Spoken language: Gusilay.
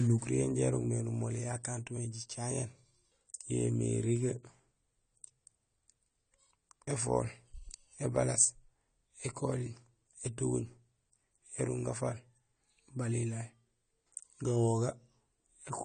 Ēnukuréén yanja érooŋ mé numaal ya kantmé jicaŋéén yo yoomé: érigee, éfool, ébalaas, ékoling, étuguuñ, érungafaal. gawoga,